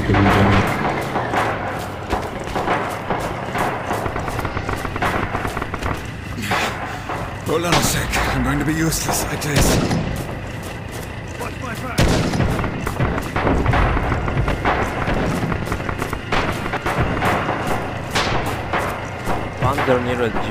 to rejoin. Hold on a sec. I'm going to be useless like this. Watch my back. Panzer near a